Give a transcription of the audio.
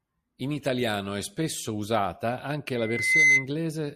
In italiano è spesso usata anche la versione inglese